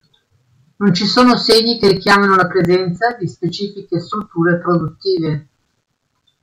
Non ci sono segni che richiamano la presenza di specifiche strutture produttive.